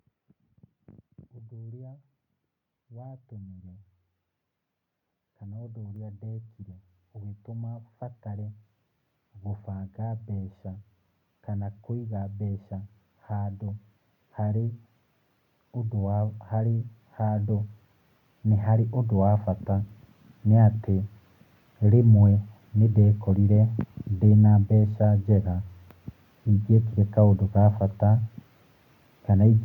Ũndũ ũrĩa watũmĩre, kana ũndũ ũrĩa ndekire, ũgĩtũma batare gũbanga mbeca kana kũiga mbeca handũ harĩ ũndũ wa, harĩ handũ, nĩ harĩ ũndũ wa bata nĩatĩ, rĩmwe nĩ ndekorire ndĩna mbeca njega ingĩekire kaũndũ gabata kana